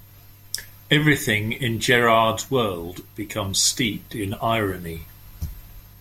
Everything in Gerard's world becomes steeped in irony.